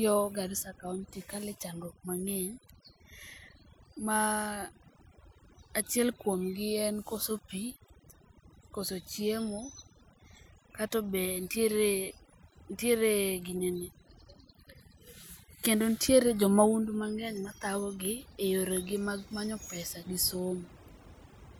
tiyo Garissa kaonti kalo e chandruok mang'eny. Ma achiel kuom gi en koso pi, koso chiemo kato be nitiere, nitiere, kendo nitiere jo mahundu mang'eny ma thago gi e yore gi mag manyo pesa gi somo.